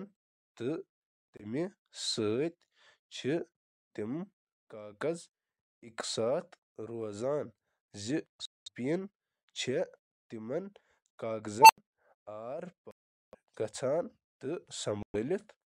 خٲطرٕ